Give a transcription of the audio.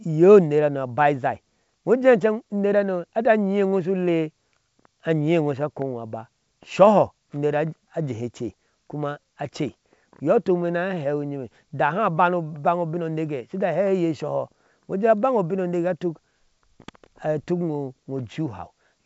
yeu nerhano abaizai wojecen unerhano ata ayinwo su lee, ayinwo sha konwoba soaho unerha ajehe ecei kuma acei, yotok mena hewin yime daha dani banyi shija hehiye soho? Woje abanro binno neke atuk atukwo woji uhau